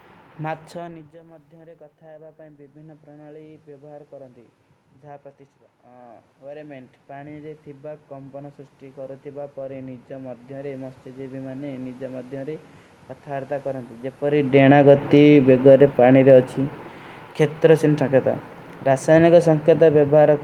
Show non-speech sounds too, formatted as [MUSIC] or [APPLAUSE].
ମାଚ୍ଛା, ନିଜ୍ଜା ମଧ୍ଯାଂରେ କଥାଯାବା ପାଇଂ ଵିର୍ଭୀନ ପ୍ରଣାଲେ ଵିଵହାର କରାଂତେ। ଜାପାସ୍ତିଷ୍ଟ, ଵରେମେଂଟ, ପାନୀରେ ଥିବା କଂପନା ସୁଷ୍ଟୀ କରତୀବା ପାରେ ନିଜ୍ଜା ମଧ୍ଯାଂରେ, [HESITATION] ମସ୍ଚୋଜୀଵୀ ମାନେ ନିଜ୍ଜା ମଧ୍ଯାଂରେ କଥାରତା କ ରା ତେ। ମାଚ୍ଛା, ନିଜ୍ଜା ମଧ୍ଯାଂରେ କଥାଯାବା ପାଇଂ ଵିର୍ଭୀନ ପ୍ରଣାଲେ ଵିଵହାର କରାତେ। ଜାପାସ୍ତିଷ୍ଟ, ଵରେମେଂଟ, ପାନୀରେ ଥିବା କଂପନା ସୁଷ୍ଟୀ କରାଂତେ। ମାଚ୍ଛା, ନିଜ୍ଜା